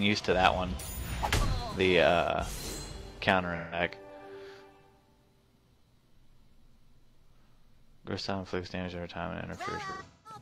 used to that one. The uh, counterattack. Gross time inflicts damage every time and interferes